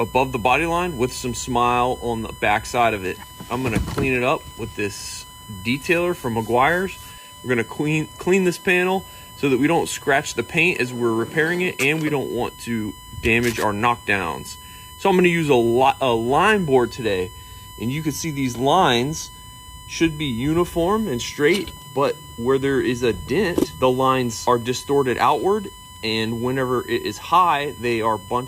above the body line with some smile on the backside of it. I'm gonna clean it up with this detailer from Meguiar's. We're gonna clean, clean this panel so that we don't scratch the paint as we're repairing it and we don't want to damage our knockdowns. So I'm going to use a, a line board today. And you can see these lines should be uniform and straight, but where there is a dent, the lines are distorted outward. And whenever it is high, they are bunched